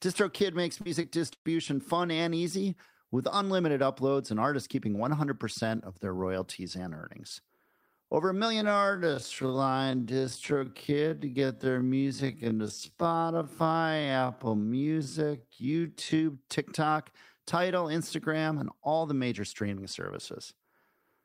DistroKid makes music distribution fun and easy with unlimited uploads and artists keeping 100% of their royalties and earnings. Over a million artists rely on DistroKid to get their music into Spotify, Apple Music, YouTube, TikTok, Tidal, Instagram, and all the major streaming services.